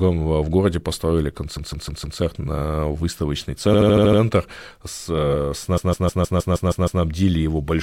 в городе построили на выставочный центр, с, снабдили его